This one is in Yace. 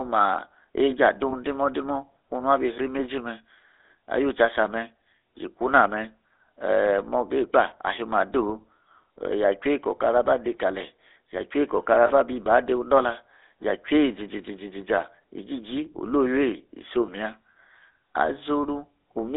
ayoma weijee adung dimo dimo onu abi sri mezi me A yutsi asame yi kuna me mogei kpa ayo ma doo yaa chei koo okara ba de ka leyi yaa chei koor okara ba biyi ba de wun dorla ya cheiyi izizi ziza ijiji okung lei wie isom ya. Asoru omi